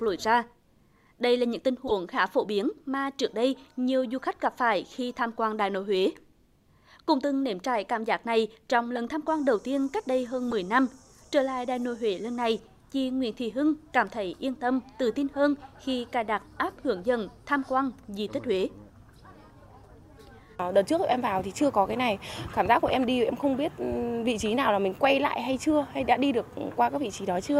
lối ra đây là những tình huống khá phổ biến mà trước đây nhiều du khách gặp phải khi tham quan Đại Nội Huế. Cùng từng nếm trải cảm giác này trong lần tham quan đầu tiên cách đây hơn 10 năm. Trở lại Đại Nội Huế lần này, chị Nguyễn Thị Hưng cảm thấy yên tâm, tự tin hơn khi cài đặt áp hướng dẫn tham quan di tích Huế. Ờ, đợt trước em vào thì chưa có cái này. Cảm giác của em đi em không biết vị trí nào là mình quay lại hay chưa, hay đã đi được qua các vị trí đó chưa